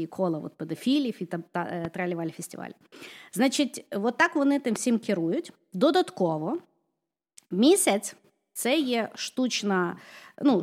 кола от педофілів і там та, е, траліваль фестиваль. Значить, от вони тим всім керують. Додатково місяць це є штучна, ну,